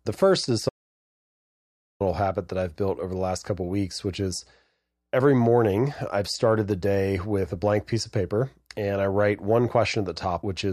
the first is something little habit that I've built over the last couple weeks, which is every morning I've started the day with a blank piece of paper and I write one question at the top, which